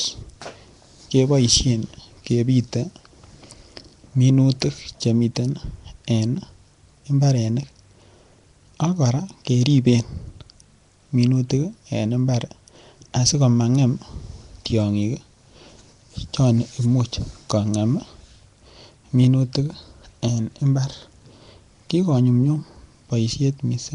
keboisien kebite minutik Che miten en mbarenik ak kora keriben minutik en mbar asikomangem tiongik chon Imuch kongem minutik en mbar ki konyumnyum boisiet mising